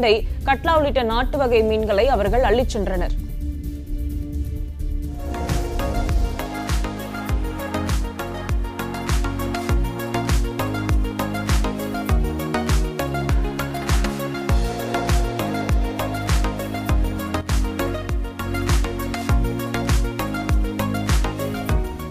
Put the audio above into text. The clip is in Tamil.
கட்லா உள்ளிட்ட நாட்டு வகை மீன்களை அவர்கள் அள்ளிச் சென்றனர்